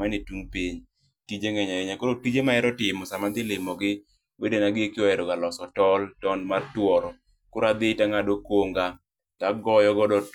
manie tung piny. Tije ngeny ahinya, tije mahero timo sama adhi limogi wedenagi ohero loso tol, tol mar tuoro, koro adhi to angado konga tagoyo godo